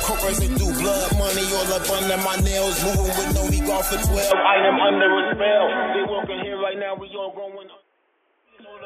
Corporates that do blood money all up under my nails. Moving with no regard for 12. I am under a spell. They walking here right now, we all going.